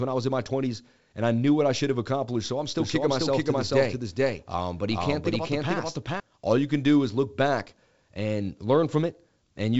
when I was in my 20s, and I knew what I should have accomplished. So I'm still kicking myself to this day. Um, but you can't think about the past. All you can do is look back and learn from it and